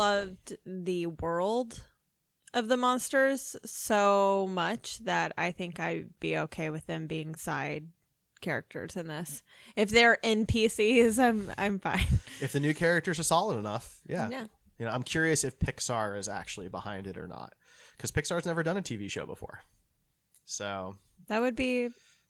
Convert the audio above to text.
loved the world of the monsters so much that i think i'd be okay with them being side characters in this. If they're NPCs, I'm I'm fine. If the new characters are solid enough, yeah. yeah. You know, I'm curious if Pixar is actually behind it or not, because Pixar's never done a TV show before. So that would be